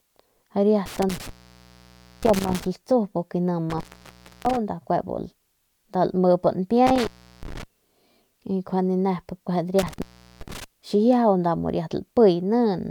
riat latsu ni nda lamip npiay xijiaju ni riat lapiy ni